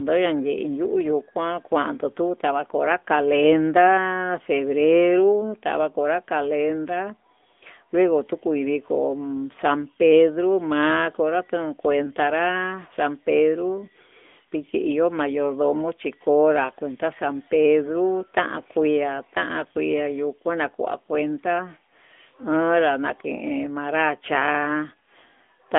aye yuyu kuan yuu kando tuu kanda kuu konrá calenda febrero konra calenta, luego tuku vikó san pedro ma'a konra takuenta nrá san pedro diki yo'o mayordomo chikonra kuenta san pedró tankuya tankuya yo'ó kuna kua kuneta, anra naken manrá cha'a